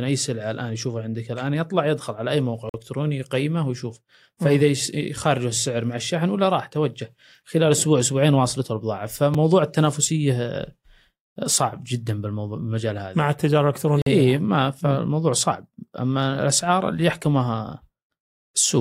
اي سلعه الان يشوفها عندك الان يطلع يدخل على اي موقع الكتروني يقيمه ويشوف فاذا خارجه السعر مع الشحن ولا راح توجه خلال اسبوع اسبوعين واصلته البضاعه فموضوع التنافسيه آه، صعب جدا بالموضوع بالمجال هذا مع التجاره الالكترونيه اي ما فالموضوع صعب اما الاسعار اللي يحكمها السوق